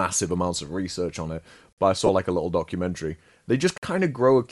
massive amounts of research on it, but I saw like a little documentary. They just kind of grow a